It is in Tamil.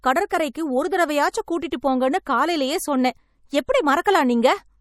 கடற்கரைக்கு ஒரு தடவையாச்சு கூட்டிட்டுப் போங்கன்னு காலைலேயே சொன்னேன், எப்படி மறக்கலாம் நீங்க?